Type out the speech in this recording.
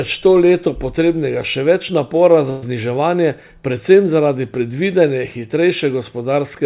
to leto potrebnega še več napora za zniževanje, predvsem zaradi predvidene hitrejše gospodarske